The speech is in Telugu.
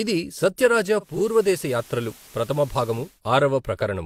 ఇది సత్యరాజా పూర్వదేశ యాత్రలు ప్రథమభాగము ఆరవ ప్రకరణము